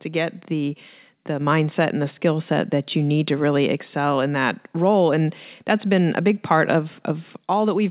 to get the the mindset and the skill set that you need to really excel in that role. And that's been a big part of, of all that we've